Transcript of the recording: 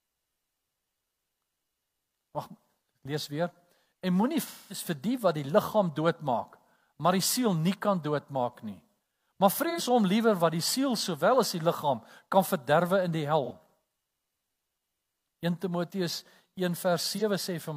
Wag, lees weer. En moenie vir die wat die liggaam doodmaak nie maar die siel nie kan doodmaak nie. Maar vrees hom liewer wat die siel sowel as die liggaam kan verderwe in die hel. 1 Timoteus 1:7 sê vir